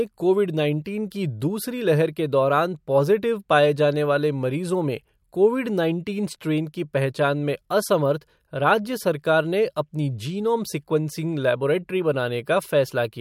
Covid nineteen की दूसरी लहर के दौरान पॉजिटिव पाए जाने वाले मरीजों में कोविड नाइनटीन स्ट्रेन की पहचान में असमर्थ, राज्य सरकार ने अपनी जीनोम सीक्वेंसिंग लेबोरेट्री बनाने का फैसला किया